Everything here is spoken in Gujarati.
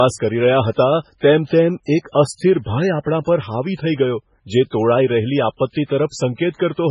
તપાસ કરી રહ્યા હતા, તેમ તેમ એક અસ્થિર ભય આપણા પર હાવી થઈ ગયો, જે તોળાઈ રહેલી આપત્તિ તરફ સંકેત કરતો